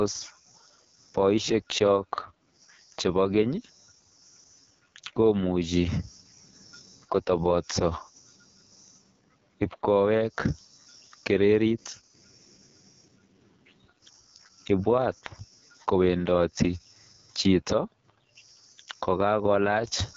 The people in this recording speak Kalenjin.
boishek chok chebo keny kumoji kotopotso kipkoek kirerit ibwat kowendoti jito kokakolach